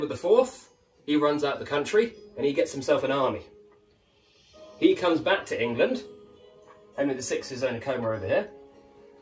IV, he runs out the country and he gets himself an army. He comes back to England, Henry VI is in a coma over here,